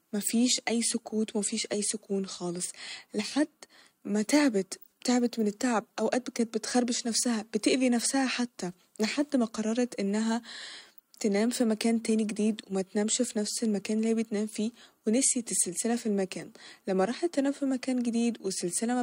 مفيش أي سكوت و مفيش أي سكون خالص لحد ما تعبت تعبت من التعب أوقات كات بتخربش نفسها بتأذي نفسها حتى لحد ما قررت إنها تنام ف مكان تاني جديد ومتنامش ف نفس المكان اللي هي بتنام فيه ونسيت السلسة ف المكان ، لما راحت تنام ف مكان جديد والسلسلة